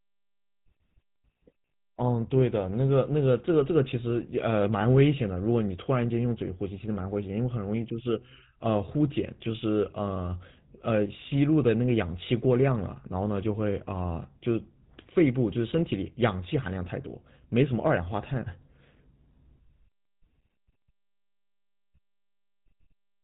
嗯，对的，那个那个，这个这个其实也呃蛮危险的。如果你突然间用嘴呼吸，其实蛮危险，因为很容易就是呃呼碱，就是呃呃吸入的那个氧气过量了，然后呢就会啊、就肺部就是身体里氧气含量太多，没什么二氧化碳。